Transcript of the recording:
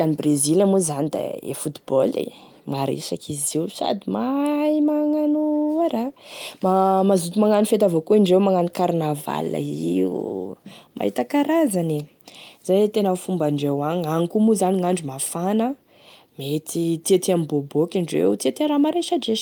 an'i Brésil moa zao da e football e, maresaky izy io sady mahay magnano a araha mazoto magnano fety avao koa indreo magnao carnaval io, mahita karazane, zay e tena fombandreo agny, agny koa moa zany gn'andro mafana, mety tiatia miboboky indreo, tiatia raha maresadresaky.